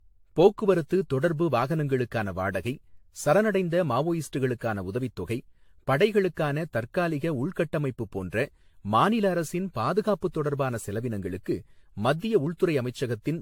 போக்குவரத்து, தொடர்பு, வாகனங்களுக்கான வாடகை, சரணடைந்த மாவோயிஸ்டுகளுக்கான உதவித்தொகை, படைகளுக்கான தற்காலிக உள்கட்டமைப்பு போன்ற மாநிலஅரசின் பாதுகாப்பு தொடர்பான செலவினங்களுக்கு மத்திய உள்துறை அமைச்சகத்தின்